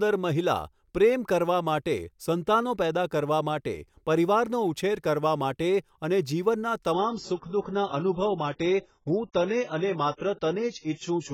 મહિલા, પ્રેમ કરવા માટે, સંતાનો પેદા કરવા માટે, પરિવારનો ઉછેર કરવા માટે અને જીવનના તમામ સુખ દુખના અનુભવ માટે હું તને અને માત્ર તને જ ઈચ્છું